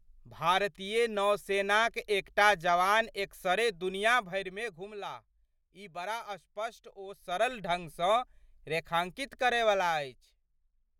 भारतीय नौसेनाक एकटा जवान एकसरे दुनिया भरिमे घुमलाह। ई बड़ा स्पष्ट ओ सरल ढङ्गसँ रेखाङ्कित करयवला अछि!